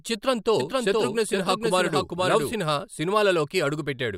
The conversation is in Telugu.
చిత్రంతో శతృఘ్న సిన్హా కుమారుడు లవ్ సిన్హా సినిమాలలోకి అడుగుపెట్టాడు.